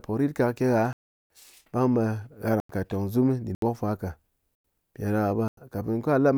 po rit ka ke gha ɓang ɓe gha kat tong zum dɨn wok fa ka, mpiɗáɗaka ɓe kafin ka la